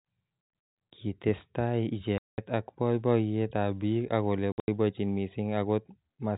Kitestai icheket ak boiboyet ab bik akole boibojin missing akot